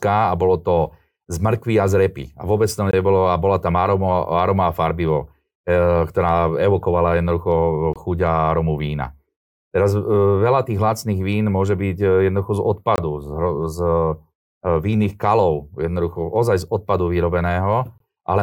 a bolo to z mrkvy a z repy. A vôbec to nebolo a bola tam aroma, aroma a farbivo, e, ktorá evokovala jednoducho chuť a aromu vína. Teraz e, veľa tých lacných vín môže byť e, jednoducho z odpadu, z, z e, vinných kalov, jednoducho ozaj z odpadu vyrobeného, ale